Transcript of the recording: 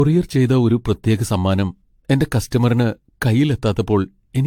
courier ചെയ്ത ഒരു പ്രത്യേക സമ്മാനം എന്റെ കസ്റ്റമറിന് കൈയിൽ എത്താത്തപ്പോൾ